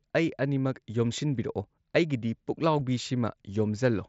ꯑꯩ ꯑꯅꯤꯃꯛ ꯌꯣꯝꯁꯤꯟꯕꯤꯔꯛꯑꯣ ꯑꯩꯒꯤꯗꯤ ꯄꯨꯛꯂꯥꯎꯕꯤꯁꯤꯃ ꯌꯣꯝꯖꯜꯂꯣ